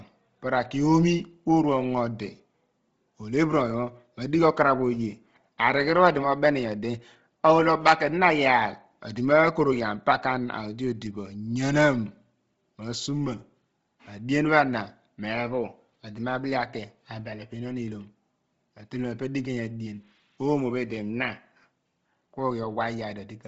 po ra ki omi ku aru ongo odi olephiri oony pho ma dighi okaraph oye arighiri pho odi mo beni nyodi mo oloom oba ku edi na aghi aal odi ma koroghian paka na odi odigho yinam ma suma adien pho ana me plu odi ma bite aki abal epe inon itom ra teliem epe digeeny adien oomo pho idi na ku ghi owa iyaar di odi